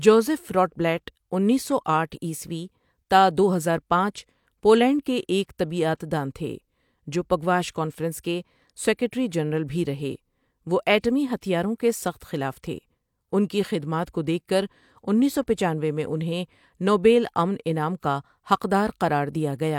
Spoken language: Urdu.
جازف راٹبلاٹ انیس سو اٹھ عیسوی تا دو ہزار پانچ پو لینڈ کے ایک طبیعیات دان تھے جو پگواش کانفرنس کے سیکیٹری جرنل بھی رہے وہ ایٹمی ہتھیاروں کے سخت خلاف تھےانکی خدمات کودیکھ کرانیس سو پچانوے میں انھیں نوبل امن انعام کا حق دار قرار دیا گیا